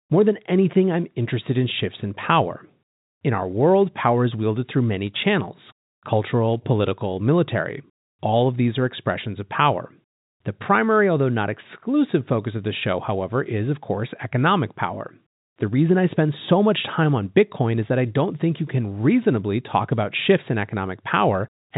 More than anything, I'm interested in shifts in power. In our world, power is wielded through many channels cultural, political, military. All of these are expressions of power. The primary, although not exclusive, focus of the show, however, is, of course, economic power. The reason I spend so much time on Bitcoin is that I don't think you can reasonably talk about shifts in economic power